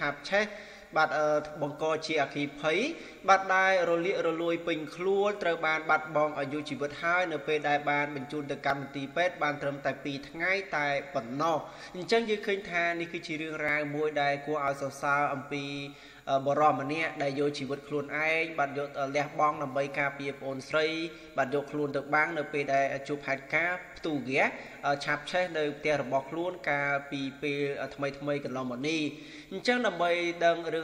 ាបឆេះបាទបង្កជាអគិភ័យបាទដែលរលាករលួយពេញខ្លួនត្រូវបានបាត់បង់អាយុជីវិតហើយនៅពេលដែលបានបញ្ជូនទៅកម្មវិធីពេទ្យបានត្រឹមតែ2ថ្ងៃតែប៉ុណ្ណោះអញ្ចឹងយើងឃើញថានេះគឺជារឿងរ៉ាវមួយដែលគួរឲ្យសរសើរអំពីបរមម្នាក់ដែលយកជីវិតខ្លួនឯងបាទយកលះបង់ដើម្បីការពារប្អូនស្រី បាទយកខ្លួនទៅបាំងនៅពេលដែលជួបហេតុការណ៍ផ្ទុះហ្គាឆាប់ឆេះនៅផ្ទះរបស់ខ្លួនកាលពីពេលថ្មីថ្មីកន្លងមកនេះអញ្ចឹងដើម្បីដឹងរឿ